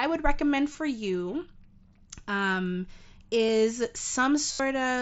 I would recommend for you, um, is some sort of